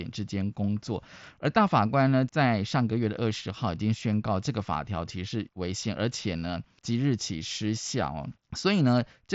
点之间工作。而大法官呢在上个月的二十号已经宣告这个法条其实是违宪，而且呢即日起失效。所以呢，这